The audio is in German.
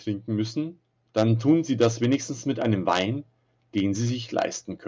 betrinken müssen, dann tun Sie das wenigstens mit einem Wein, den Sie sich leisten